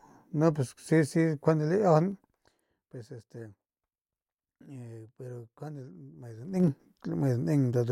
si njuande laiajaun pues este njuande lame daneng lame daneng